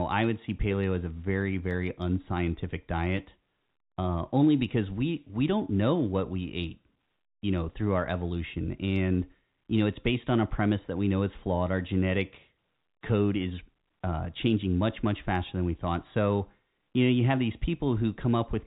I would see paleo as a very, very unscientific diet, uh, only because we we don't know what we ate, you know, through our evolution, and you know, it's based on a premise that we know is flawed. Our genetic code is uh, changing much, much faster than we thought. So, you know, you have these people who come up with